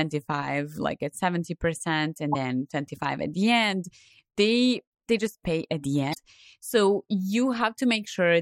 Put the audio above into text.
25 like at 70% and then 25 at the end they they just pay at the end so you have to make sure